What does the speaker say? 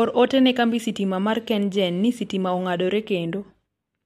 or ote ne kambi sitima ma kengen ni sitima ong'adore kendo